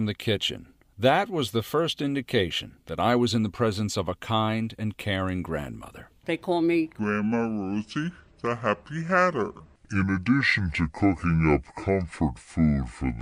the kitchen. That was the first indication that I was in the presence of a kind and caring grandmother. They call me Grandma Rosie, the Happy Hatter. In addition to cooking up comfort food for the